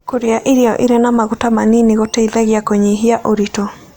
Kũrĩa irio ĩrĩ ma magũta manĩnĩ gũteĩthagĩa kũnyĩhĩa ũrĩtũ